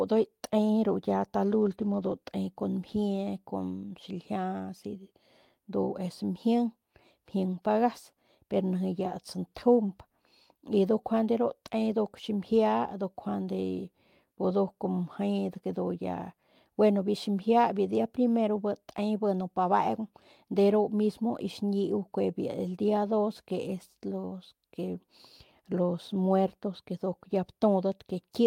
ndujuy ya te ya el ultimo ndu te kun mjie kun xiljia asi ndu es mjing pagas pero ndu ya ast santjump pro ndu njuande nduk te nduk ximjia u njuande nduk mje ya gueno biu ximjia biu dia primero bi te bi nip abeung de ru mismo y xñiu y el dia dos que es el los muertos que nduk ya batudat ke